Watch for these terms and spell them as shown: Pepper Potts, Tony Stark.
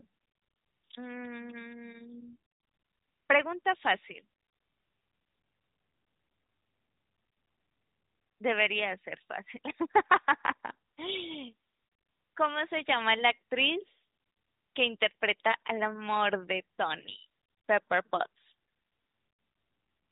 mm, pregunta fácil, debería ser fácil. ¿Cómo se llama la actriz? que interpreta al amor de Tony, Pepper Potts.